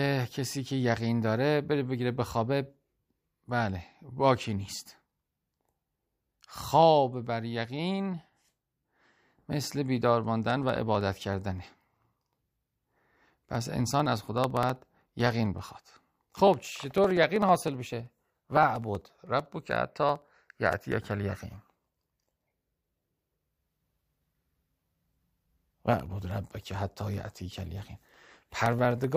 که کسی که یقین داره بره بگیره به خوابه بله باکی نیست خواب بر یقین مثل بیدار ماندن و عبادت کردنه پس انسان از خدا باید یقین بخواد خب چطور یقین حاصل بشه و عبود رب که حتی یعتی کل یقین و عبود رب که حتی یعتی کل یقین پروردگارت